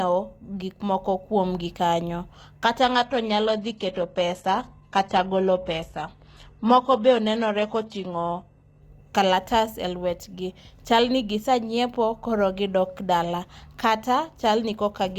nyiewo gik moko kuomgi kanyo. Kata ngáto nyalo dhi keto pesa kata golo pesa. Moko be nenore ka otingó kalatas e lwetgi. Chalni gisenyipo koro gidok dala, kata chal ni koka